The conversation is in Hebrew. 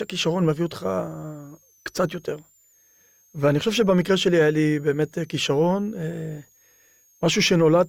שהכישרון מביא אותך קצת יותר. ואני חושב שבמקרה שלי היה לי באמת אה, כישרון, אה, משהו שנולדתי